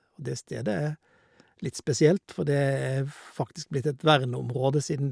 Og det stedet er litt spesielt, for det er faktisk blitt et verneområde siden